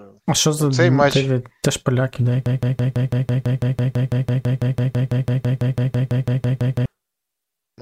е, а що за цей матч? Теж поляки, да,